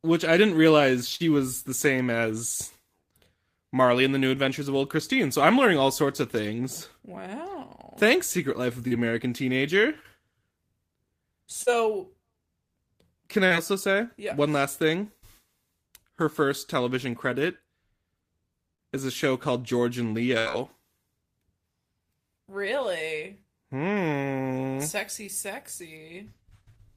Which I didn't realize she was the same as Marley in the New Adventures of Old Christine. So I'm learning all sorts of things. Wow. Thanks, Secret Life of the American Teenager. So. Can I also say yes. one last thing? Her first television credit is a show called George and Leo. Really? Hmm. Sexy, sexy.